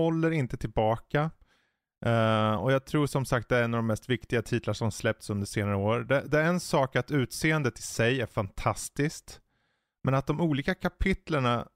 håller inte tillbaka. Uh, och jag tror som sagt det är en av de mest viktiga titlar som släppts under senare år. Det, det är en sak att utseendet i sig är fantastiskt. Men att de olika kapitlen